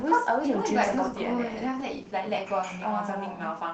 cause you know it's like those go then after that it's like let go or something or something malfunction